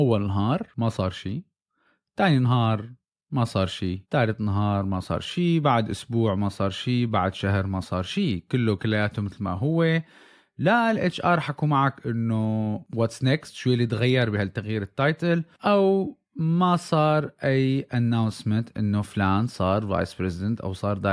اول نهار ما صار شيء ثاني نهار ما صار شيء ثالث نهار ما صار شيء بعد اسبوع ما صار شيء بعد شهر ما صار شيء كله كلياته مثل ما هو لا الاتش ار حكوا معك انه واتس نيكست شو اللي تغير بهالتغيير التايتل او ما صار اي اناونسمنت انه فلان صار فايس بريزيدنت او صار